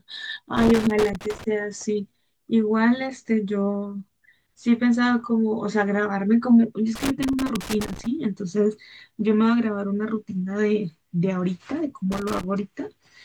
Ay, ojalá que sea así. Igual, este, yo sí pensaba como, o sea, grabarme como, y es que yo tengo una rutina, ¿sí? Entonces, yo me voy a grabar una rutina de, de ahorita, de cómo lo hago ahorita,